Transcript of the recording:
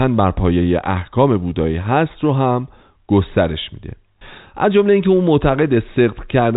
بر پایه احکام بودایی هست رو هم گسترش میده از جمله اینکه اون معتقد سقط کردن